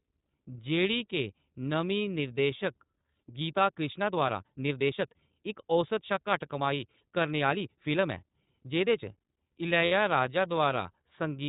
जेह्‌‌ड़ी के नमीं निर्देशक गीता कृष्णा द्वारा निर्देशत इक औस्त शा घट्ट कमाई करने आह्‌‌‌ली फिल्म ऐ जेह्‌‌‌दे च इलैयाराजा द्वारा संगीत